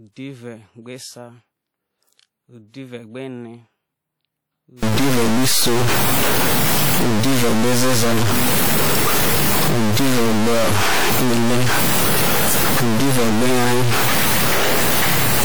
ive udhuve gbene udhuvegbeo iso udhuvegbo ezeza udhuve gbo ile udhuvegbere